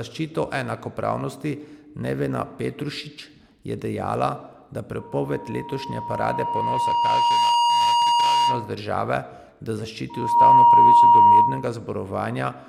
zaščito enakopravnosti Nevena Petrušić je dejala, da prepoved letošnje parade ponosa kaže na nepripravljenost države, da zaščiti ustavno pravico do mirnega zborovanja